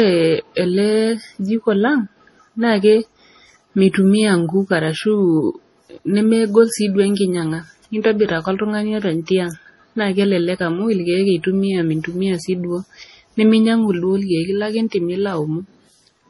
ele jiko lang meitumia ilkeek arashu nemegol sii duo enkinyang'a, intobir ake oltang'ani openy tiang' naa kelelek amu ilkeek itumia mintumia sii duo, niminyang'u sii duo ilkeek, ilo ake entim niilo aumu.